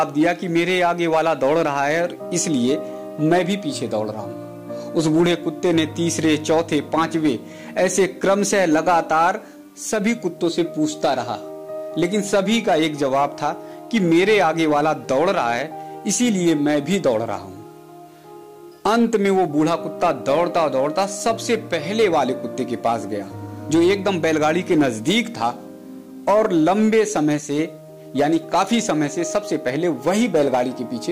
दिया कि मेरे आगे वाला दौड़ रहा है और इसलिए मैं भी पीछे दौड़ रहा हूं उस बूढ़े कुत्ते ने तीसरे चौथे पांचवे ऐसे क्रम से लगातार सभी कुत्तों से पूछता रहा लेकिन सभी का एक जवाब था कि मेरे आगे वाला दौड़ रहा है इसीलिए मैं भी दौड़ रहा हूं अंत में वो बूढ़ा कुत्ता दौड़ता दौड़ता सबसे पहले वाले कुत्ते के पास गया जो एकदम बैलगाड़ी के नजदीक था और लंबे समय से यानी काफी समय से सबसे पहले वही बैलगाड़ी के पीछे